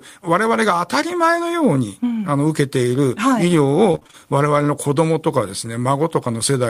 我々が当たり前のように、うん、あの、受けている医療を、我々の子供とかですね、孫とかの世代